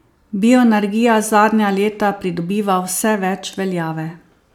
Bioenergija zadnja leta pridobiva vse več veljave.